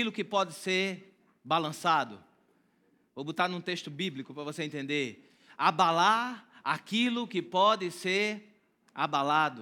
que pode ser balançado. Vou botar num texto bíblico para você entender. Abalar aquilo que pode ser abalado.